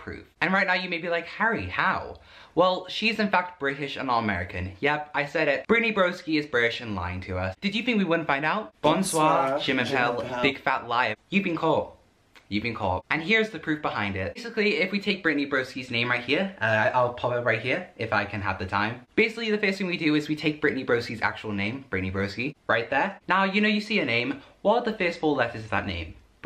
proof. And right now you may be like, Harry, how? Well, she's in fact British and all-American. Yep, I said it. Brittany Broski is British and lying to us. Did you think we wouldn't find out? Bonsoir, je m'appelle, big fat liar. You've been caught. You've been caught. And here's the proof behind it. Basically, if we take Brittany Broski's name right here, uh, I'll pop it right here if I can have the time. Basically, the first thing we do is we take Brittany Broski's actual name, Brittany Broski, right there. Now, you know you see a name. What are the first four letters of that name?